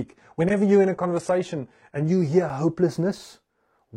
week Whenever you're in a conversation and you hear hopelessness,